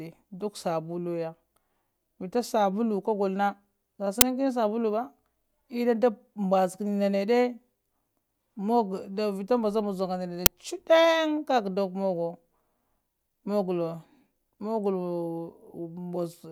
duk sabulu ya vita sabulu kagulo na shamsamaki sabulu ba inna nda mbazkani ndanede muga vita mbazakani shɗiŋ kakah da mogowo mogəlewo mbozawo